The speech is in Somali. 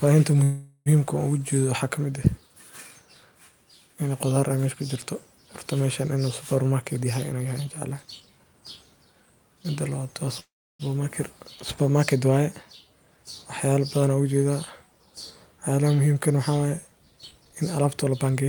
faahfaahinta muhiimmada aan ugu jeedo waxaa ka mid ah in ay qudaar meesha ku jirto. Horta meesha waa supermarket — waaxyo badan ayaan u jeedaa. Waxyaalaha muhiimka ahna waxaa weeye in alaabta la dhigayo